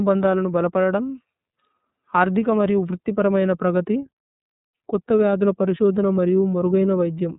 കുദ്മബന്ദലു നുബലപദമ്। അര്ഥിക മരു ഉവ്ര്തിപരമഏന പ്രഗതി, കുത്ത വിഅദുല പരിശോധന മരു മരുഗയന വൈധ്യമ്।